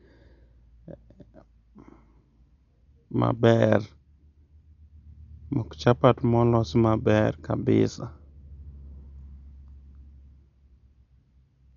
maber. Mok chapat molos maber kabisa